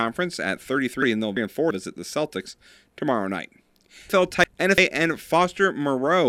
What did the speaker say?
Conference at 33 and 40, and they'll visit the Celtics tomorrow night. NFL tight end Foster Moreau